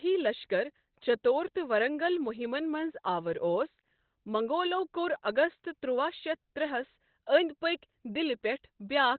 لشکر چتور تہٕ ورنگل مہمن منٛز آوُر اوس، منگولو کوٚر اگست تُرواہ شیتھ ترٚے ہَس اندِ پٕكہِ دلہ پٮ۪ٹھ بیٛاکھ